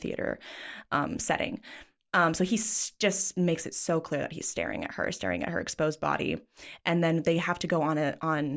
theater um, setting um, so he just makes it so clear that he's staring at her, staring at her exposed body, and then they have to go on a on